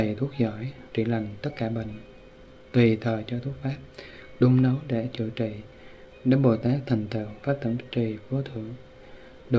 thuốc giỏi trị lành tất cả bệnh tùy thời cho thuốc pháp đun nấu để chữa trị đến bồ tát thành tựu phát tổng trì vô thượng độ